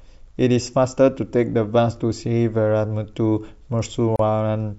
IT IS faster to Take The Bus to Sree Veeramuthu Muneeswaran